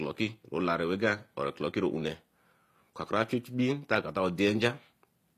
clocki Olari ogen clocki- chun ownee a chu nja